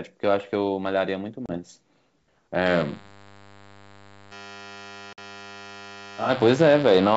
porque eu acho que eu malharia muito mais. É. Ah, pois é, velho.